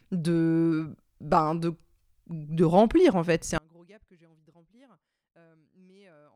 de, ben, de de remplir en fait. C'est un gros gap que j'ai envie de remplir. mais en